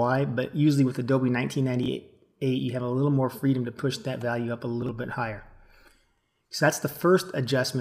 why, but usually with Adobe 1998, you have a little more freedom to push that value up a little bit higher. So that's the first adjustment